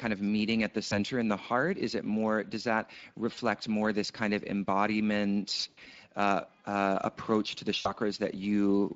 kind of meeting at the center in the heart is it more does that reflect more this kind of embodiment uh, uh, approach to the chakras that you